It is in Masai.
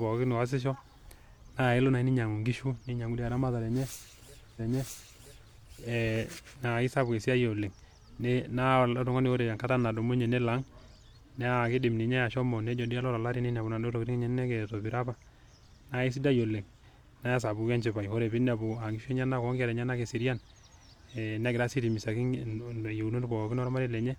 pooki oasisho naa elo naaji neinyangu inkishu teramatare enye ,naa aisapuk esiai oleng'. Naa ore ele tung'ani enkata nadumunye nelo aang', naa keidim ninye ashomo to lari neinepu naduo tokitin enyena meitobira opa naa aisidai oleng' naasapuku enchipai, ore pee einepu inkera enyena negira sii aitimizaki iyieunot pooki olmarei lenye